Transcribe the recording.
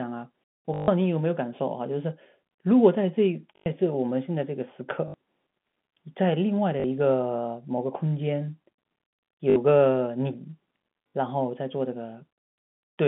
想啊，我道你有没有感受啊，就是如果在这在这我们现在这个时刻，在另外的一个某个空间，有个你，然后在做这个，对，